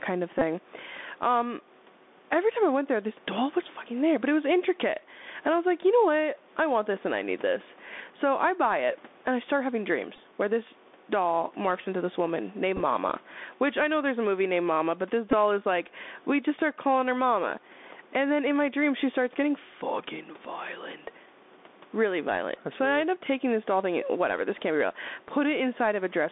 kind of thing. Um, every time I went there, this doll was fucking there, but it was intricate. And I was like, you know what? I want this and I need this. So I buy it and I start having dreams where this doll morphs into this woman named Mama, which I know there's a movie named Mama, but this doll is like, we just start calling her Mama. And then in my dream, she starts getting fucking violent really violent. That's so weird. I end up taking this doll thing, whatever, this can't be real. Put it inside of a dresser,